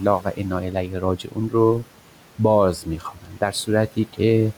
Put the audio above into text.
و انا الیه راجعون رو باز میخوانند در صورتی که